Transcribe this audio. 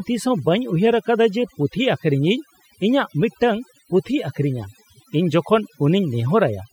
ᱛᱤᱥᱦᱚᱸ ᱵᱟᱹᱧ ᱩᱭᱦᱟᱹᱨ ᱟᱠᱟᱫᱟ ᱡᱮ ᱯᱩᱛᱷᱤ ᱟᱹᱠᱷᱨᱤᱧᱤᱡ ᱤᱧᱟᱹᱜ ᱢᱤᱫᱴᱟᱝ ᱯᱩᱛᱷᱤᱭ ᱟᱹᱠᱷᱨᱤᱧᱟ ᱤᱧ ᱡᱚᱠᱷᱚᱱ ᱩᱱᱤᱧ ᱱᱮᱦᱚᱨ ᱟᱭᱟ ᱾